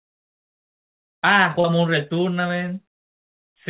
Ah, jugamos un Real Tournament.